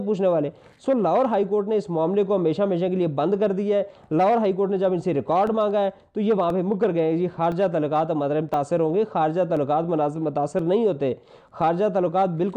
पूछने वाले सो लाहौर हाईकोर्ट ने इस मामले को हमेशा हमेशा के लिए बंद कर दिया है लाहौर हाईकोर्ट ने जब इनसे रिकॉर्ड मांगा है तो ये वहाँ पर मुकर गए जी खारजा तलुकात मदर मुतासर होंगे खारजा तलुकात मनाजिर मुतासर नहीं होते खारजा तलुकात बिल्कुल